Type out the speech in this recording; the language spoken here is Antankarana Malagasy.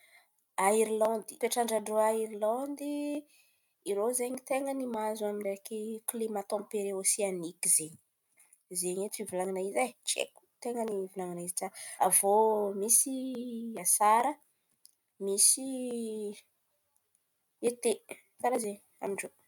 Irlandry, toetrandran-drô a Irlandy, irô zen̈y ten̈a ny mahazo amin’araiky klimà tampere oseaniky ze. Zen̈y edy fivolan̈ana izy ai, tsy aiko ten̈a ny ivolan̈ana izy tsara. Avô, misy asara misy ete, karàha zen̈y amin-drô.